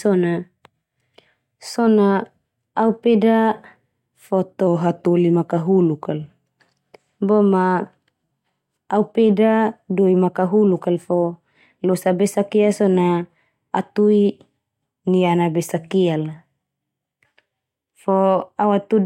so na so na, au peda foto hatoli makahuluk al boma au peda doi makahuluk al. Fo losa besakia so na, au tui niana besakia la, fo au